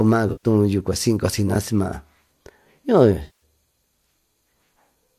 maá cocina si maá nuú